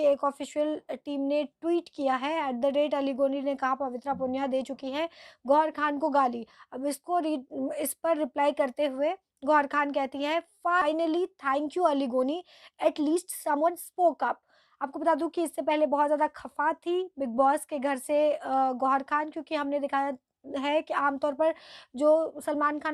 एक official team ने tweet किया है एट द रेट अलीगोनी ने कहा पवित्रा पुनिया दे चुकी है गौहर खान को गाली अब इसको इस पर रिप्लाई करते हुए गौहर खान कहती है finally thank you Aly Goni at least someone spoke up आपको बता दूं कि इससे पहले बहुत ज़्यादा खफा थी बिग बॉस के घर से गौहर खान क्योंकि हमने दिखाया है कि आमतौर पर जो सलमान खान